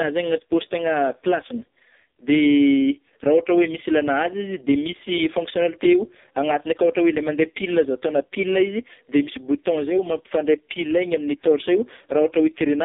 azy zegny agnaty pochy tegna plasigny de rah ôhatra oe misy ilagna azy izy de misy fonctionnalités o agnatiny akao ôhatra oe le mandeh pile a zao atônao pile a izy de misy boutton zay o mampifandray pil a igny am torch a io rah ôhatra oe tirenao